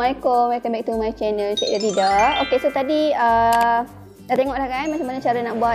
Assalamualaikum welcome back to my channel Cik Dida Okay so tadi uh, dah tengok dah kan macam mana cara nak buat